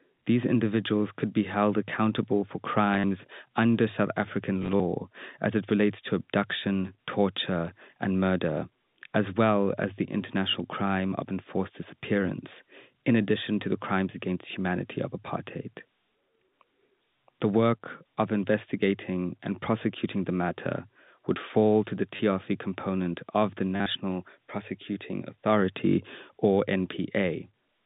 These individuals could be held accountable for crimes under South African law as it relates to abduction, torture, and murder, as well as the international crime of enforced disappearance, in addition to the crimes against humanity of apartheid. The work of investigating and prosecuting the matter would fall to the TRC component of the National Prosecuting Authority, or NPA,